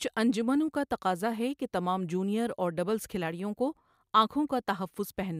انجمنوں کا تقاضا ہے کہ تمام جونیئر اور ڈبلز کھلاڑیوں کو آنکھوں کا تحفظ پہننا